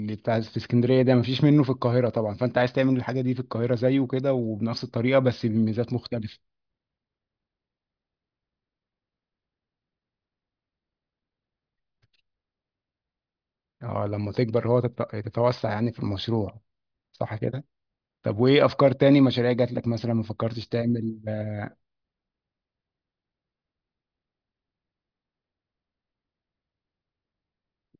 اللي بتاع في اسكندريه ده مفيش منه في القاهره طبعا فانت عايز تعمل الحاجه دي في القاهره زيه كده وبنفس الطريقه بس بميزات مختلفه اه لما تكبر هو تت- تتوسع يعني في المشروع صح كده طب وايه افكار تاني مشاريع جات لك مثلا ما فكرتش تعمل